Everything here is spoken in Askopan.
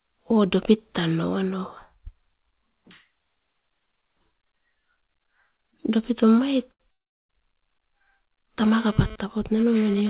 o dopit tan noanoa, dopit omait tama kapat taput mineko